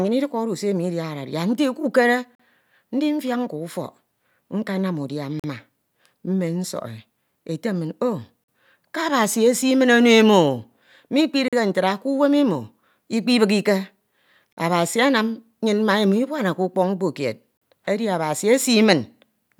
idukhodu se Imo idiade, nte kukere. Ndi mfiak nka ufọk nkanam udia mma mmen nsọke. Eye min o ke Abasi anam nnyin ma emo ibuanake ukpọk mkpo kied, edi Abasi esi min